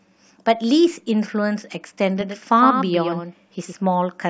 but Lee's influence extended far beyond his small